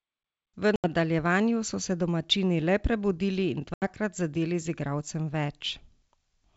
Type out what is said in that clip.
V nadaljevanju so se domačini le prebudili in dvakrat zadeli z igralcem več.